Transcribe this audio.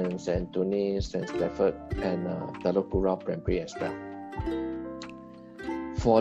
St. Anthony, St. Stafford, and uh, Telok Kurau Primary as well for